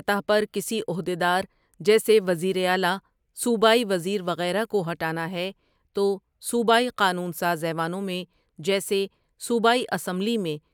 سطح پر کسی عہدیدار جیسے وزیراعلیٰ، صوبائی وزیر، وغیرہ کو ہٹانا ہے تو صوبائی قانون ساز ایوانوں میں جیسے صوبائی اسمبلی میں